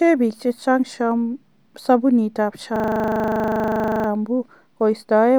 biik chechang' sobunit ab shampoo kostoen